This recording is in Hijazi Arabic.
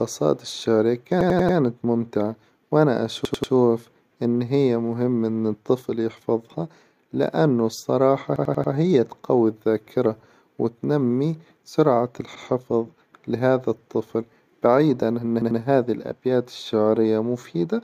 والقصائد الشعرية كانت ممتعة، وأنا أشوف إن هي مهمة إن الطفل يحفظها، لأنه الصراحة هي تقوي الذاكرة، وتنمي سرعة الحفظ لهذا الطفل، بعيداً إن هذي الأبيات الشعرية مفيدة